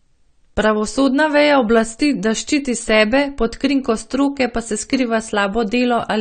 Pravosodna veja oblasti da ščiti sebe, pod krinko stroke pa se skriva slabo delo